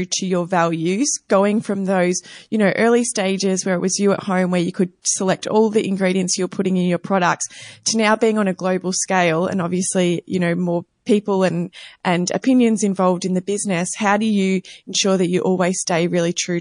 to your values going from those, you know, early stages where it was you at home where you could select all the ingredients you're putting in your products to now being on a global scale and obviously, you know, more people and and opinions involved in the business. How do you ensure that you always stay really true